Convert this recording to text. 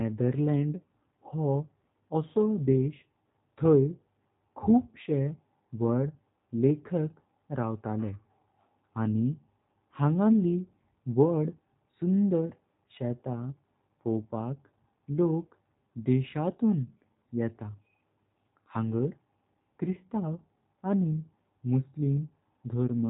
Netherlands हो असो देश थय खूपसे वोड लेखक रवताले। आणि हांगली वोड सुंदर शेता पोवपाक लोक देशांतून येता। हांगर ख्रिस्ताव आणि मुस्लीम धर्म